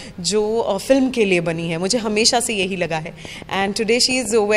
जो film uh, के लिए बनी है मुझे हमेशा से यही लगा है and today she is where